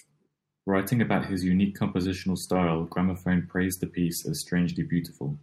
Writing about his unique compositional style, Gramophone praised the piece as "strangely beautiful".